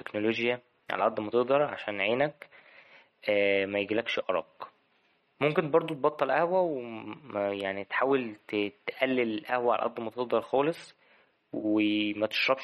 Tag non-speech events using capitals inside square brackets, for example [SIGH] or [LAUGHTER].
والتكنولوجيا على اد ما تقدر عشان عينك ميجيلكش أرق ممكن برضه تبطل قهوة [UNINTELLIGIBLE] يعني تحاول تقلل القهوة على اد ما تقدر خالص ومتشربش